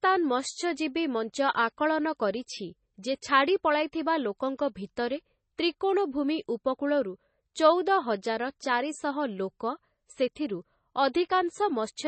ମତ୍ସ୍ୟଜୀବୀ ମଞ୍ଚ ଆକଳନ କରିଛି, ଯେ ଛାଡ଼ିପଳାଇଥିବା ଲୋକଙ୍କ ଭିତରେ ତ୍ରିକୋଣଭୂମି ଉପକୂଳରୁ ଚଉଦହଜାର ଚାରିଶହ ଲୋକ, ସେଥିରୁ ଅଧିକାଂଶ